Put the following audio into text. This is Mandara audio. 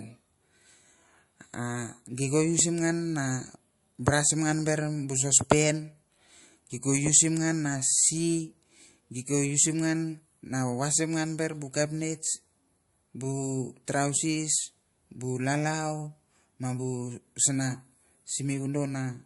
ge tem angon usim ngan ge yo usim ngan a se na wasim bur bur bu kapnich bu trausis bu lalau ma bu sana sime budou